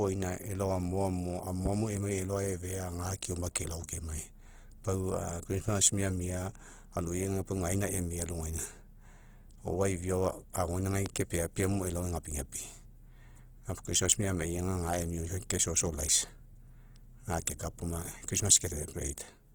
elao amoamo, amoamo efai elao aivea, gakeoma kelao kemai. Pau miamia aloiaiga, pau gaina emia alogaina. O'oae, iviao agoainaegai kepeapea elao egapigapi. Gapuo miamiai gaemia oma, ke ga kekapa oma ke.